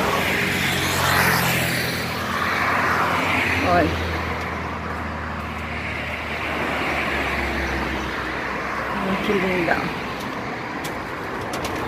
Olha. Olha que linda, ó.